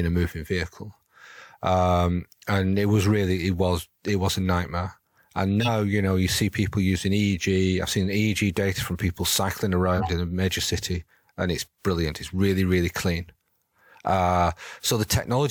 in a moving vehicle, um, and it was really it was it was a nightmare. And now, you know, you see people using EEG. I've seen EEG data from people cycling around in a major city, and it's brilliant. It's really, really clean. Uh, so the technology